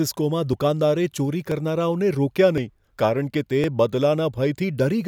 ફ્રાન્સિસ્કોમાં દુકાનદારે ચોરી કરનારાઓને રોક્યા નહીં, કારણ કે તે બદલાના ભયથી ડરી